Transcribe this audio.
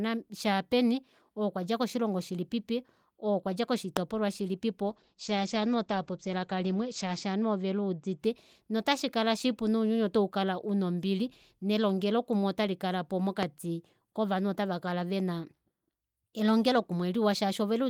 shaapeni ou okwadja koshilongo shilipipo oukwadja koshitopolwa shilipipo shaashi ovanhu otavapopi elaka limwe shaashi ovanhu oveluudite notashikala shipu nounyuni otaukala una ombili nelongelokumwe otalikalapo mokati kovanhu otava kala vena elongelo kumwe liwa shaashi oveluudite